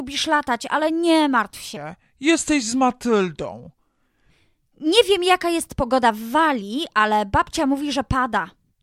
lubisz latać, ale nie martw się. Jesteś z Matyldą. Nie wiem, jaka jest pogoda w Walii, ale babcia mówi, że pada.